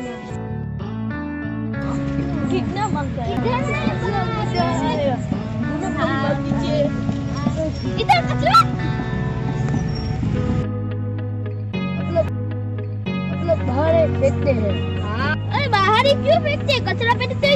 कितना मांगता इधर बाहर फेंकते हैं अरे बाहर ही क्यों फेंकते हैं कचरा फेंकते